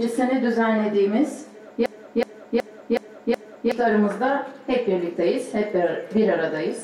yedincisini düzenlediğimiz İftarımızda hep birlikteyiz, hep bir aradayız.